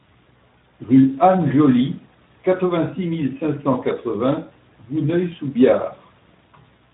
Rue Anne Jolly, quatre-vingt-six mille cinq cent quatre-vingts Vouneuil-sous-Biard